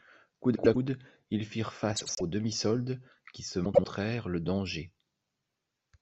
Coude à coude, ils firent face aux demi-soldes, qui se montrèrent le danger.